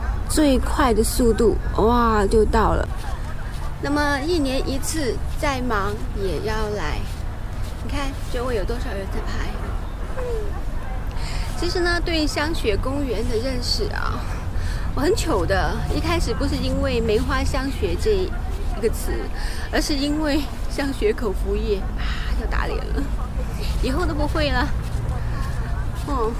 最快的速度，哇，就到了。那么一年一次，再忙也要来。你看，周围有多少人在排？其实呢，对香雪公园的认识啊，我很糗的。一开始不是因为梅花香雪这。个词，而是因为像血口服液，啊，要打脸了，以后都不会了。哦，